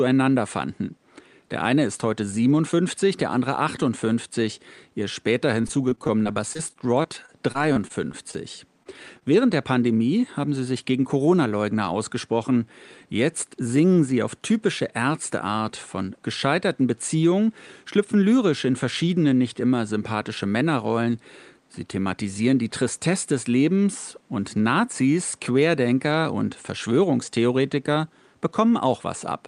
zueinander fanden. Der eine ist heute 57, der andere 58, ihr später hinzugekommener Bassist Rod 53. Während der Pandemie haben sie sich gegen Corona-Leugner ausgesprochen. Jetzt singen sie auf typische Ärzteart von gescheiterten Beziehungen, schlüpfen lyrisch in verschiedene nicht immer sympathische Männerrollen, Sie thematisieren die Tristesse des Lebens und Nazis, Querdenker und Verschwörungstheoretiker bekommen auch was ab.